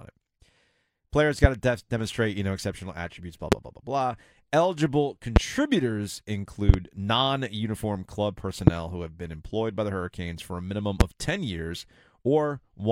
on it. Players got to demonstrate, you know, exceptional attributes, blah, blah, blah, blah, blah. Eligible contributors include non uniform club personnel who have been employed by the Hurricanes for a minimum of 10 years or won